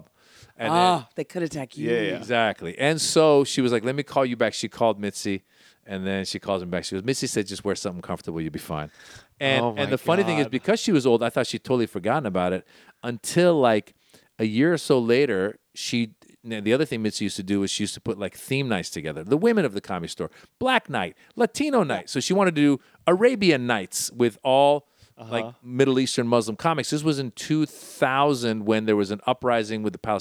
And oh, then, ah, they could attack you. Yeah, yeah, exactly. And so she was like, "Let me call you back." She called Mitzi, and then she calls him back. She goes, "Mitzi said just wear something comfortable. You'll be fine." And oh and the funny thing is, because she was old, I thought she'd totally forgotten about it until like a year or so later. She now, the other thing Mitzi used to do is she used to put like theme nights together. The women of the comedy store, Black Night, Latino Night. So she wanted to do Arabian Nights with all uh-huh. like Middle Eastern Muslim comics. This was in 2000 when there was an uprising with the